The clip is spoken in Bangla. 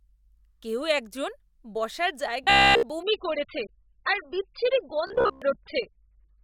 কেউ একজন বসার জায়গাটায় বমি করেছে আর বিচ্ছিরী গন্ধ বেরোচ্ছে।